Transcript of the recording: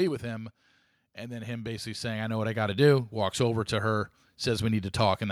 be with him, and then him basically saying, "I know what I got to do." Walks over to her, says, "We need to talk," and